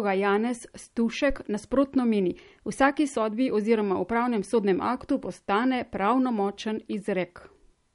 Janez Stušek, nasprotno, meni: "V vsaki sodbi oziroma upravnem sodnem aktu postane pravnomočen izrek.